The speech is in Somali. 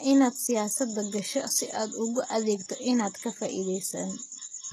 inaad siyaasadda gasho si aad ugu adeegto inaadan ka faa'iidaysan.